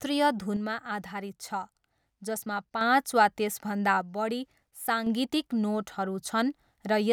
धुनमा आधारित छ जसमा पाँच वा त्यसभन्दा बढी साङ्गीतिक नोटहरू छन् र